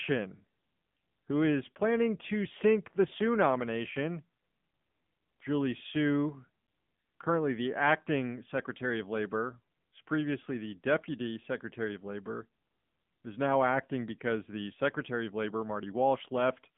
Manchin, who is planning to sink the Su nomination. Julie Su, currently the acting Secretary of Labor, was previously the Deputy Secretary of Labor, is now acting because the Secretary of Labor Marty Walsh left